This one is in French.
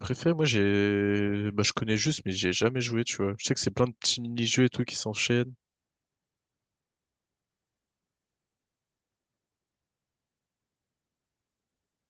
préférés. Moi, j'ai, bah, je connais juste, mais j'ai jamais joué, tu vois. Je sais que c'est plein de petits mini-jeux et tout qui s'enchaînent.